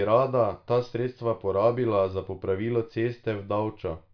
rada ta sredstva porabila za popravilo ceste v Davčo.